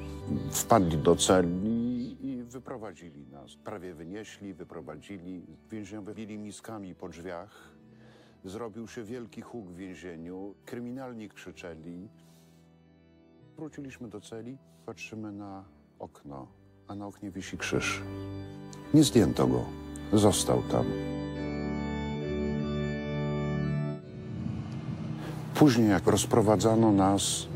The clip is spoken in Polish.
Wpadli do celi i wyprowadzili nas. Prawie wynieśli, wyprowadzili. Więźniowie bili miskami po drzwiach. Zrobił się wielki huk w więzieniu. Kryminalni krzyczeli. Wróciliśmy do celi, patrzymy na okno, a na oknie wisi krzyż. Nie zdjęto go. Został tam. Później jak rozprowadzano nas